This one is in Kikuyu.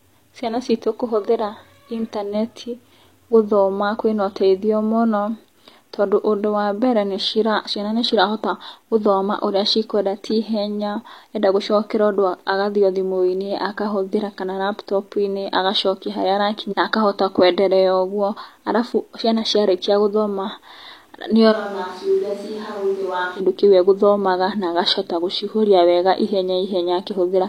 Ciana citũ kũhũthĩra intaneti gũthoma kũrĩ na ũteithio mũno, tondũ ũndũ wa mbere, ciana nĩ cirahota gũthoma ũrĩa cikwenda na ihenya, enda gũcokera ũndũ agathiĩ thimũiinĩ akahũthĩra kana laptop acoka harĩa arakinyĩtie na akahota gũthiĩ na mbere ũguo. Ciana ciarĩkia gũthoma nĩ urona ciũria cĩtĩ hau thĩ wa kĩndũ kĩu agũthomaga na agacoka gũcihuria wega ihenya ihenya, akĩhũthĩra